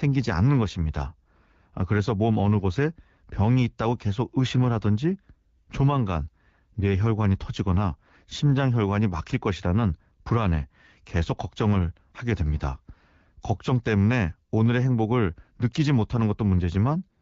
생기지 않는 것입니다. 아, 그래서 몸 어느 곳에 병이 있다고 계속 의심을 하든지 조만간 뇌혈관이 터지거나 심장혈관이 막힐 것이라는 불안에 계속 걱정을 하게 됩니다. 걱정 때문에 오늘의 행복을 느끼지 못하는 것도 문제지만